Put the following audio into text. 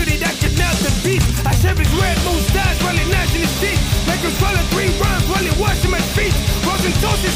beauty